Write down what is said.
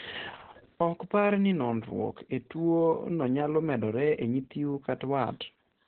Ok par ni noruok e tuo no nyalo medore e nyithiu kat wat